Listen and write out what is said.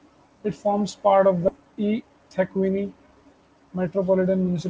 It forms part of eThekwini Metropolitan